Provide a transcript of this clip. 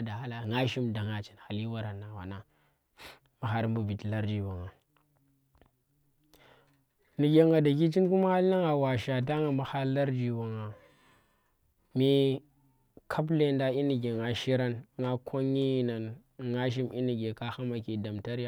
da halang ngah shim dagna chin hali waranang har bu̱ vhiti larji wanga. Nike ngah daki chin kuma halinangan wa shwatanga bu har larji wanga kume kap lendan ƙyi nuke ngah shiran nga konum yinan nga shum ƙinuge ka hama damtar ya